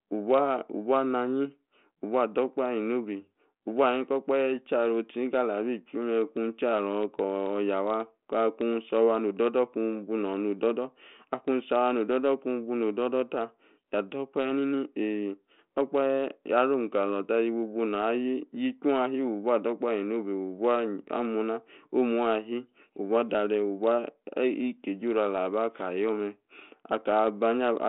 Wubua wubua na anyi wubua do̱ o̱kpahe nobe. Wubua aha ni ko̱ okpahe charu uzi ni kali bi chwi me̱ kun charo ka wuo̱ yawa kun si o̱wa ni ododo̱ kun buno̱ no odo̱do̱ Akun sawa no o̱do̱do̱ kun buno̱ no̱ odo̱do̱ ta. Ya do, okpahe nini ee okpahe yarom kalota yibu buno̱ ahi yichwu ahi yibua do̱ okpahe inobe wubua mo̱na wubua de̱re̱ ikeje oru alaba ka yo̱me̱. Akun